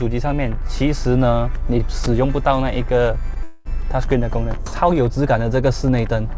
主机上面，其实呢，你使用不到那一个 touch screen 的功能。超有质感的这个室内灯，